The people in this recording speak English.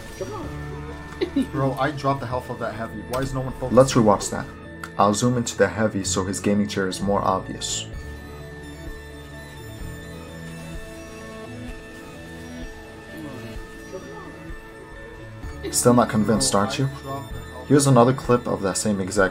come on. Bro, I dropped the health of that heavy. Why is no one focused? Let's rewatch that. I'll zoom into the heavy so his gaming chair is more obvious. Still not convinced, aren't you? Here's another clip of that same exact